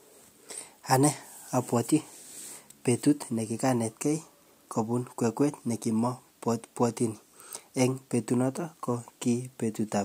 anee obwoti betut negiganetgee kobuu kwekwe negimobwotin, en betut noton ko ki betut ab